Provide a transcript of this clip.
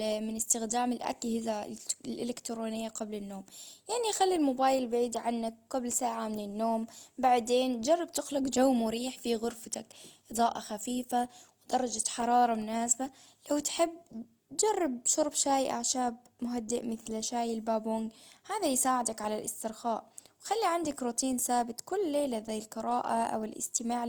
من أستخدام الأجهزة الإلكترونية قبل النوم، يعني خلي الموبايل بعيد عنك قبل ساعة من النوم، بعدين جرب تخلق جو مريح في غرفتك، إضاءة خفيفة، درجة حرارة مناسبة، لو تحب جرب شرب شاي أعشاب مهدئ مثلك شاي البابونج، هذا يساعدك على الإسترخاء، خلي عندك روتين ثابت كل ليلة، زي القراءة أو الإستماع